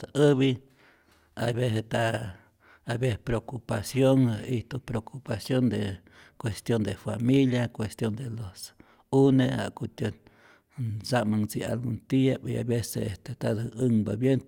äpi, hay vece nta hay vece preocupacionh ijtu preocupacion de cuestion de familia, cuestion de los une' ja'kutyät ntzamanh tzi'yaj algun tiyä y hay vece ntatät änhpa bien,